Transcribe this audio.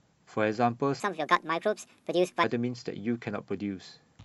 for example some of your gut microbes produce vitamins that you can not produce